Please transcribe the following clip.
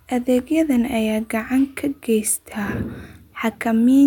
Adeegyadan ayaa gacan ka geysta xakamaynta